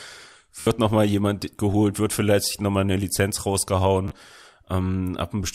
Wird nochmal jemand geholt, wird vielleicht nochmal eine Lizenz rausgehauen. Ähm, ab einem